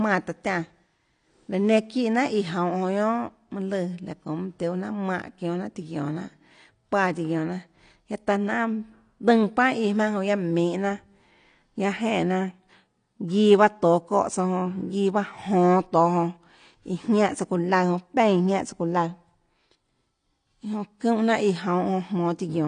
jmánã taã tiánã laã nenã çíhã jnanhà íã jounhå jonãguióàn mønâ lùã laã çónhå mønâ tiuhâ jnanhà mánhã çionhâ jnanà tiã guiónå jnanà páã tiã guiónå jnanàguiaâ taã jnanà tønã paà íã jmaønâ jonã guiaâ minhå jnanàguiaâ jenè jnanàguiã paâ toå çóhã tsouã jonãguiã aâ jonå toå joã iã jiánhã tsouã çuuã laøã jonã peínãjiánhã tsouã çuuãlaøãçúnhã jnanàíã jounhå jonã jmonå tiã